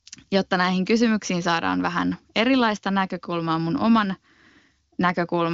Jotta näihin kysymyksiin saadaan vähän erilaista näkökulmaa mun oman näkökulman